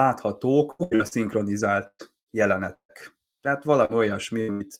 láthatók újra szinkronizált jelenetek. Tehát valami olyasmi, amit